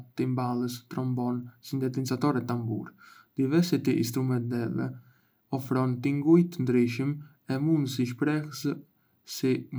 timbales, trombon, sintetizator e tambur. Diversiteti i instrumenteve ofron tinguj të ndryshëm e mundësi shprehëse për